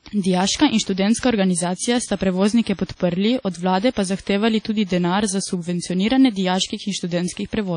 Dijaška in študentska organizacija sta prevoznike podprli, od vlade pa zahtevali tudi denar za subvencioniranje dijaških in študentskih prevozov.